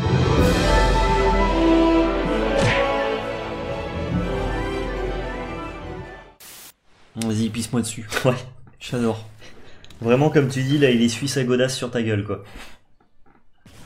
Vas-y, pisse-moi dessus. Ouais. J'adore. Vraiment, comme tu dis, là, il essuie sa godasse sur ta gueule, quoi